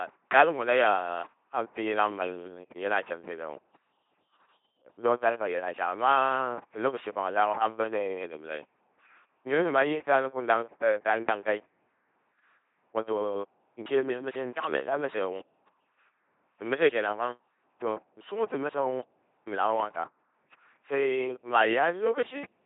Taal guna ya, ampi yilangmal, yanangha kyaa pinawu. Don taal pang yanangha kyam, ama lokashpang laghu am bə nde diplei, ghena ta mayis nghe taal ko ndang kei, wato ngyeme mise ndaang myes ta misewu, timəse kenang fadoh sukghu timəsawu, milak wangta. sai maa yaat lokashi,